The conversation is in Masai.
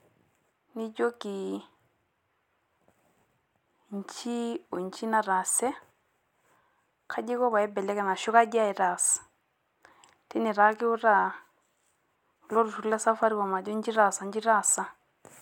nijoki inji o nji nataase, kaji aiko tenaibelekeny ashu kaji aitaas, teine taa kiwutaa ilo turrur le Safaricom ajo inji taasa inji taasa